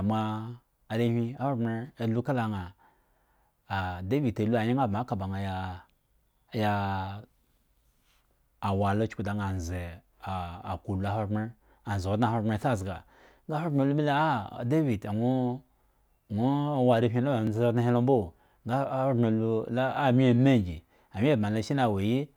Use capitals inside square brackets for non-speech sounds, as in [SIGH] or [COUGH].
moarewhi ahogbren alu ha naa [HESITATION] david alu ayan gria kaba [HESITATION] awo lo chuku da aa nze [HESITATION] akuulu ahogbren anze odne ahgbren si zga nga ahoghren lule me [HESITATION] david nwo nwo wo arewhi ta nze odne he mboo laa ahagbren lu amma mi ngi anugen bma lo shin awo yi